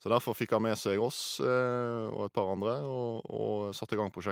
Så derfor fikk han med seg oss og et par andre og og satte i gang